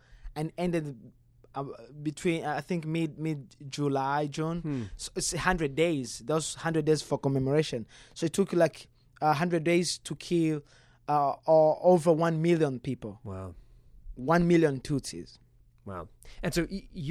and ended uh, between I think mid mid July June. Hmm. So it's hundred days. Those hundred days for commemoration. So it took like hundred days to kill uh, over one million people. Wow, one million Tutsis. Wow, and so y- your